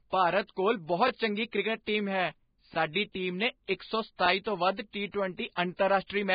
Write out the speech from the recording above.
ਭਾਰਤ ਕੋਲ ਬਹੁਤ ਚੰਗੀ ਕ੍ਰਿਕਟ ਟੀਮ ਹੈ ਸਾਡੀ ਟੀਮ ਨੇ ਇੱਕ ਸੌ ਸਤਾਈ ਤੋਂ ਵੱਧ ਟੀ ਵੀਹ ਅੰਤਰਰਾਸ਼ਟਰੀ